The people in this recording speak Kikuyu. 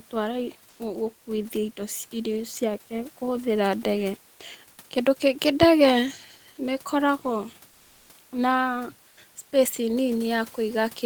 gũtwa gũgũ gũkuithia indo ciake kũhũthĩra ndege, kĩndũ kĩngĩ ndege, nĩkoragwo na, space nini ya kũiga